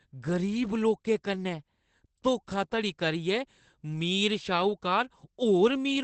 गरीब लोकें कन्नै धोखाधड़ी करियै अमीर शाहूकार होर अमीर